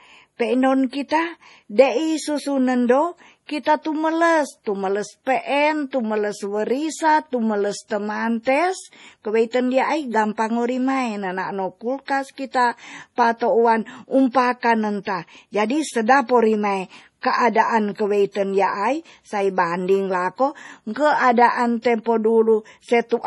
peindon kita dei susu nendo kita tumeles. tumeles peen, tumeles werisa tumeles te mantes keweiten yaai gampang o rimae nana no kulkas kita patowan um paka nen ta jadi sedap o rimae kaadaan keweiten yaai saibanding lako ngkeadaan tempo dulu se tua